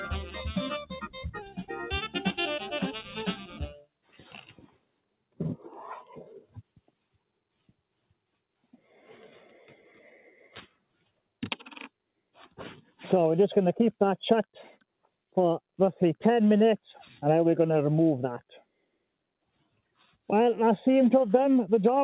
So we're just going to keep that shut for roughly 10 minutes and then we're going to remove that. Well, that seemed to have done the job.